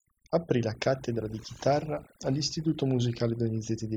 Aprì la cattedra di chitarra all'istituto Musicale Donizetti di